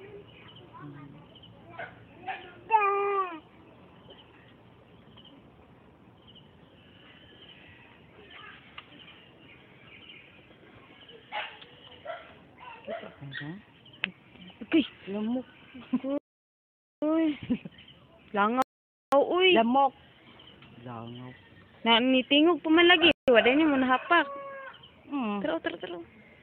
Uy, lamok. Uy. Langaw, uy. Lamok. Langaw. Na tingog pumalagi, wala ni mo nahapak. Hmm. Tara, tara, tara.